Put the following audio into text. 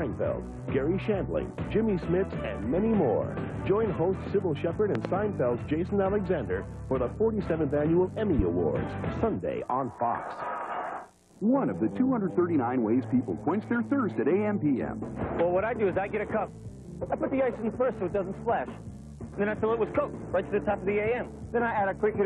Seinfeld, Garry Shandling, Jimmy Smits, and many more. Join host Cybill Shepherd and Seinfeld's Jason Alexander for the 47th Annual Emmy Awards, Sunday on Fox one of the 239 ways people quench their thirst at AM/PM. Well, what I do is I get a cup. I put the ice in first so it doesn't splash. then I fill it with Coke right to the top of the AM. Then I add a quick hit